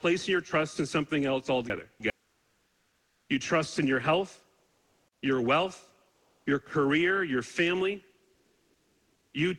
placing your trust in something else altogether. You trust in your health, your wealth, your career, your family. You